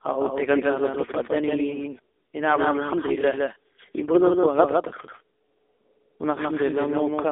au tigi ntira na ôduru fade ni. Ini ai mire alaham dîrilayi bûrnu ru koo aga dakir unnu allaham dirilahii